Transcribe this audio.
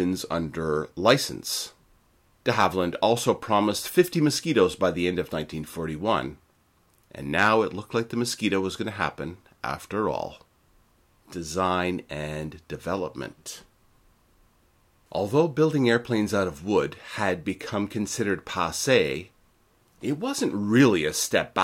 under license. De Havilland also promised 50 mosquitoes by the end of 1941, and now it looked like the mosquito was going to happen after all. Design and development. Although building airplanes out of wood had become considered passe, it wasn't really a step